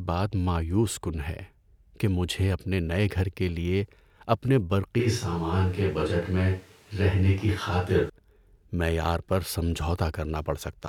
بات مایوس کن ہے کہ مجھے اپنے نئے گھر کے لیے اپنے برقی سامان کے بجٹ میں رہنے کی خاطر معیار پر سمجھوتہ کرنا پڑ سکتا